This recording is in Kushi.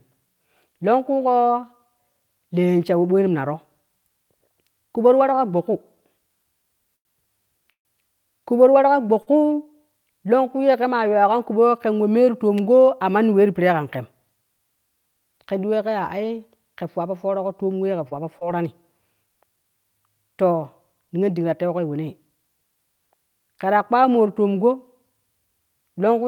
lon ku ko lee ye sham we mo ti minaro ko bo ti waru ka gbon ku gban ti waru ka lon ku ne kama we kan kobo kan wee me ta ya wee ne ma kanlee ye ta ya wee na a doo wee ta ya nan ne a doo wee ta ya nan lon ku ko mo ye sham wa mo ti minani lon ku ko lee ye sham we mo ti minaro ko bo ti waru ka gbon ku gbon ti waru ko lon ku ne kama we kan kobo kan wee me ti tee ko a ma ni ye ti pere kan ke kan ti wee ai kan so wa soko te wee kan fowarani to niyon den ta tee ko wee ne kan ta kpang mo ti togo lon ku